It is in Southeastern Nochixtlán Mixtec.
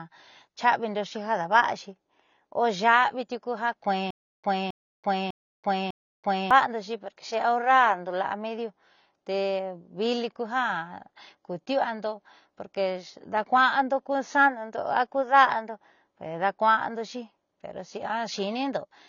cha'avindoxi ja daava'axi o ya'avii tiuku ja kueendoxi jadaava'andoxi porque xeaharrando la'a mediu tee vili kuja kuutiu'uando porque daakua'ando ku sa'anundo a ku daando ndaakua'andoxi pero si 'inindo